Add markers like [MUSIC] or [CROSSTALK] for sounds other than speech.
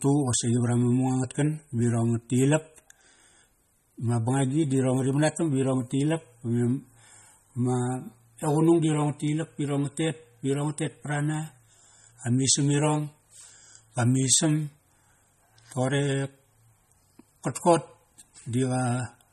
tu qosaqi varama mung angat kan. Ba irong nga tilak. Ma bangagi da irong ngari manatam ba irong nga tilak [HESITATION] ma, e qunung da irong nga tilak pa irong nga tet, ba irong nga tet prana. A misam irong, ba misam. Topqor e kotkot di qa,